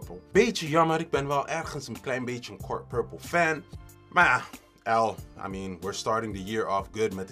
Beetje jammer, ik ben wel ergens een klein beetje een Core Purple fan. Maar ja L. I mean, we're starting the year off good met de